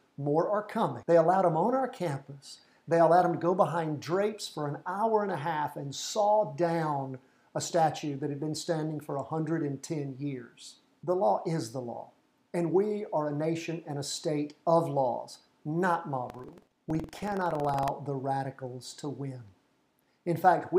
More are coming. They allowed them on our campus. They allowed them to go behind drapes for an hour and a half and saw down a statue that had been standing for 110 years. The law is the law, and we are a nation and a state of laws, not mob rule. We cannot allow the radicals to win. In fact,